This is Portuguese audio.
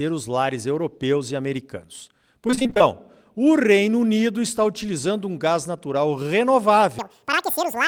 os lares europeus e americanos. Pois então, o Reino Unido está utilizando um gás natural renovável para aquecer os